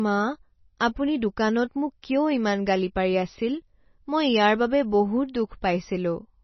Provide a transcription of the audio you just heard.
মা! আপুনি দোকানত মোক কিয় ইমান গালি পাৰি আছিল মই ইয়াৰ বাবে বহুত দুখ পাইছিলোঁ।